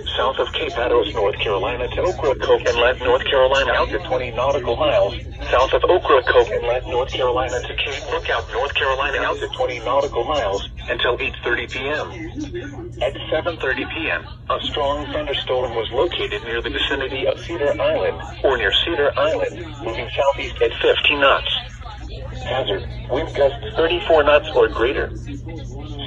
south of Cape Hatteras, North Carolina to Ocracoke Inlet, North Carolina, out to 20 nautical miles, south of Ocracoke Inlet, North Carolina to Cape Lookout, North Carolina, out to 20 nautical miles until 8.30 p.m. At 7.30 p.m., a strong thunderstorm was located near the vicinity of Cedar Island, or near Cedar Island, moving southeast at 15 knots. Hazard, wind gusts 34 knots or greater.